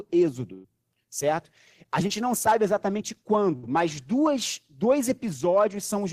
Êxodo, certo? A gente não sabe exatamente quando, mas duas, dois episódios são os